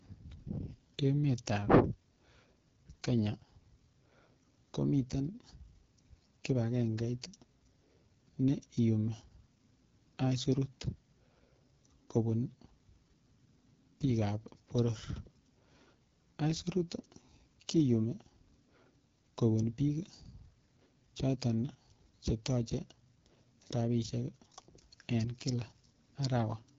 emetab Kenya komiten kipagengeit meiyumi isurut kobun bikab boror. Isurut kiyumi kobun bik choto cheyoche rabishek en Kila arawa